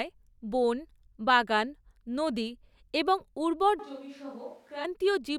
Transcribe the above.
বন, বাগান, নদী এবং উর্বর জমি সহ ক্রান্তীয়